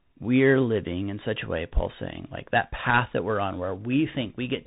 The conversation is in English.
We're living in such a way, Paul's saying, like that path that we're on where we think we get